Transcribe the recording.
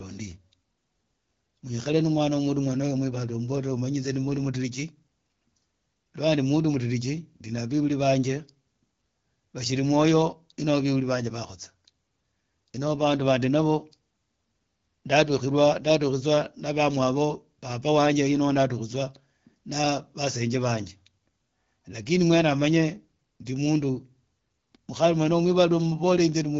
lundi mwikhale ni mwana wo mundu mwene oyu umwibale umanye inze ni mundu mutiriji lwa ndi mundu mudiriji abebuli banje bashiri mwoyo inoho bibuli bange bakhutsa inoho bandu ba ndi na bo nadukhirwa nadukhitswa na bamwabo baba wanje inoho ndadukhitswa na basenje bange lakini mwene amanye ndi mundu mukhaye mwene umbole inze ni mundu